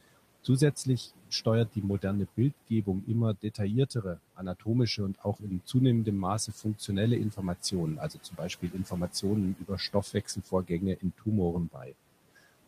Zusätzlich steuert die moderne Bildgebung immer detailliertere anatomische und auch in zunehmendem Maße funktionelle Informationen, also zum Beispiel Informationen über Stoffwechselvorgänge in Tumoren bei.